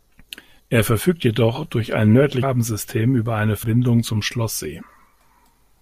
Er verfügt jedoch durch ein nördliches Grabensystem über eine Verbindung zum Schlosssee.